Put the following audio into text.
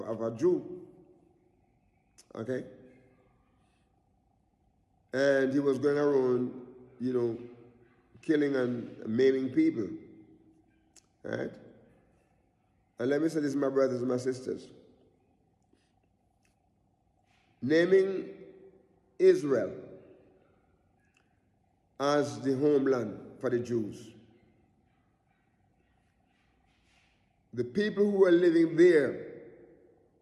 of a Jew. Okay? And he was going around, you know, killing and maiming people. Right? And let me say this, my brothers and my sisters. Naming Israel as the homeland for the Jews. The people who are living there,